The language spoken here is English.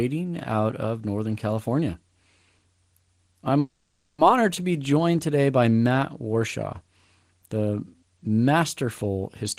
operating out of Northern California. I'm honored to be joined today by Matt Warshaw, the masterful